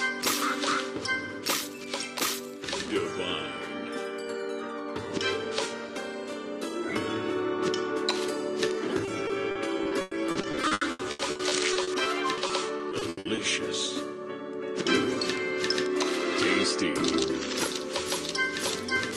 Divine. delicious. Tasty.